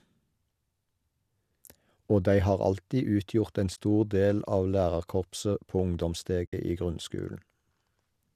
Og dei har alltid utgjort ein stor del av lærarkorpset på ungdomssteget i grunnskulen.